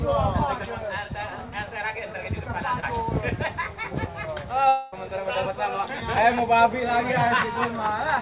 Ah, eh mau babi lagi anjing ah, malah.